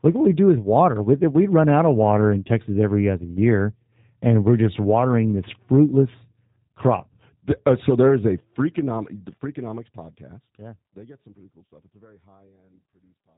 Look what we do with water. We, we run out of water in Texas every other year, and we're just watering this fruitless crop. uh, so there is a Freakonomics, the Freakonomics podcast. Yeah. They get some pretty cool stuff. It's a very high end produced